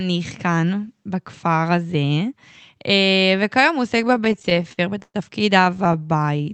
חניך כאן, בכפר הזה, אה, וכיום הוא עוסק בבית ספר בתפקיד אב הבית.